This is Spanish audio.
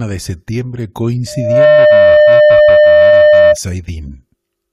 de septiembre coincidiendo con las fiestas populares del Zaidín.